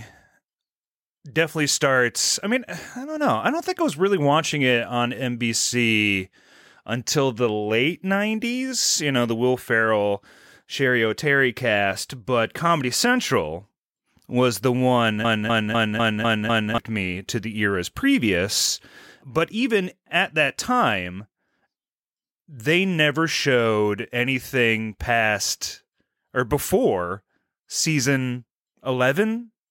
definitely starts. I mean, I don't know. I don't think I was really watching it on NBC until the late 90s, you know, the Will Ferrell, Cheri Oteri cast, but Comedy Central was the one tipped me to the eras previous, but even at that time they never showed anything past or before season 11